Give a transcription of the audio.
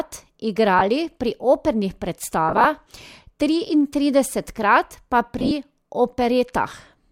igrali pri opernih predstavah, triintridesetkrat pa pri operetah.